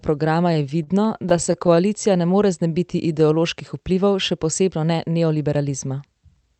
programa je vidno, da se koalicija ne more znebiti ideoloških vplivov, še posebno ne neoliberalizma.